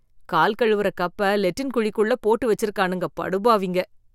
கால் கழுவுற கப்ப லெட்டின் குழிக்குள்ள போட்டு வெச்சிருக்கானுங்க படுபாவிங்க